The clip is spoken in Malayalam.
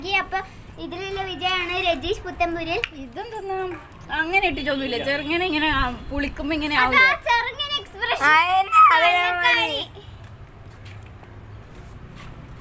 അപ്പൊ ഇതിലുള്ള വിജയാണ് രജീഷ് പുത്തമ്പൂരിൽ ഇതും ഇതെന്താ അങ്ങനെ ഇട്ട് ചോദില്ല ചെറുങ്ങനെ ഇങ്ങനെ പുളിക്കുമ്പോ ഇങ്ങനെ ചെറുങ്ങനെ എക്സ്പ്രഷൻ